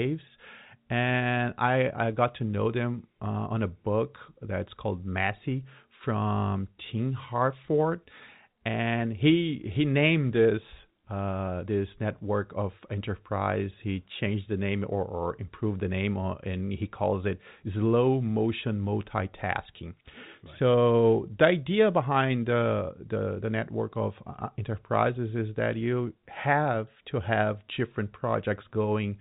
Davis, and I I got to know them uh, on a book that's called Messy from Tim Harford, and he he named this uh, this network of enterprise. He changed the name or, or improved the name, uh, and he calls it slow motion multitasking. Right. So the idea behind the the, the network of uh, enterprises is that you have to have different projects going